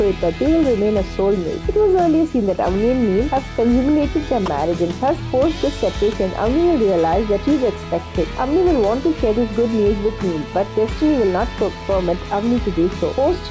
but they will remain a soulmate. It was earlier seen that Avni and Neil have consummated their marriage and thus post this separation Avni will realize that she is expected. Avni will want to share this good news with Neil but Destiny will not permit Avni to do so. post